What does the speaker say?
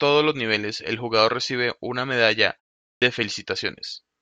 todos los niveles el jugador recibe una medalla de felicitaciones.